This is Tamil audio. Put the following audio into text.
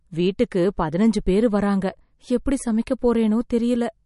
வீட்டுக்கு பதினஞ்சு பேரு வராங்க , எப்படி சமைக்க போறேனோ தெர்ல.